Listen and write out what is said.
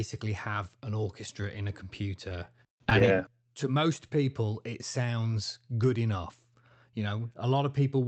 basically have an orchestra in a computer and yeah. it, to most people it sounds good enough you know, a lot of people